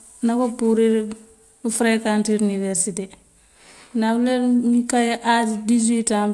nako púrir fërekantir iniwerësite. Ndah më uleer wí mënkáwí áas disëwitan